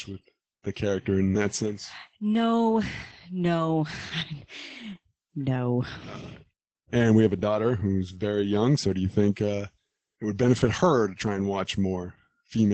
with the character in that sense. No, no, no. Uh, and we have a daughter who's very young. So do you think? Uh, it would benefit her to try and watch more female